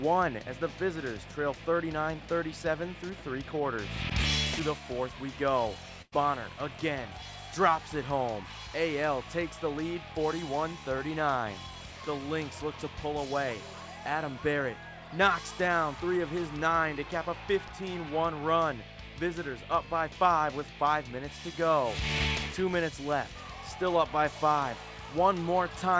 21 as the visitors trail 39 37 through three quarters. To the fourth we go. Bonner again drops it home. AL takes the lead 41 39. The Lynx look to pull away. Adam Barrett knocks down three of his nine to cap a 15 1 run. Visitors up by five with five minutes to go. Two minutes left, still up by five. One more time